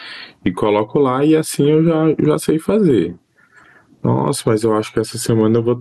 e coloco lá e assim eu já, já sei fazer. Nossa, mas eu acho que essa semana eu vou